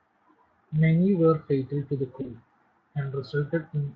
Many were fatal to the crew, and resulted in